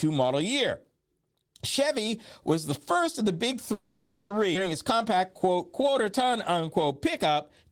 model year. Chevy was the first of the big three bring its compact, quote, quarter ton, unquote, pickup